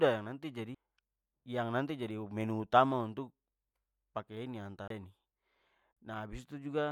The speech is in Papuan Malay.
sudah yang nanti jadi menu utama untuk pake antar ini. Nah hbis itu juga,